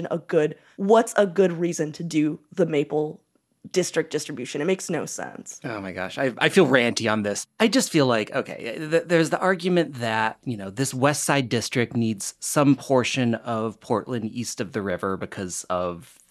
a good what's a good reason to do the Maple district distribution. It makes no sense. Oh my gosh. I, I feel ranty on this. I just feel like, okay, th- there's the argument that, you know, this West Side district needs some portion of Portland east of the river because of